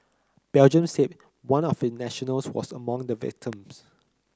Belgium said one of its nationals was among the victims